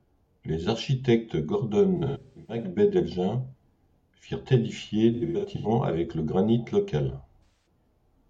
Les architectes Gordon & Macbey d'Elgin firent édifier des bâtiments avec le granite local.